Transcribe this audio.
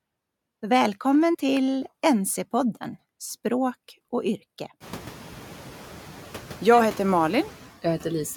Välkommen till NC-podden Språk och yrke. Jag heter Malin. Jag heter Lisa.